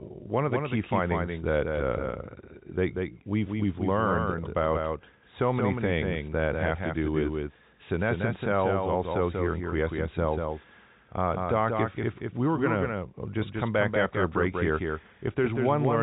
one of the key findings that uh, that we've we've learned about so many things that have to do with senescent cells, also here in quiescent cells. Uh, Doc, if if we were going to just come back after a break here, if there's one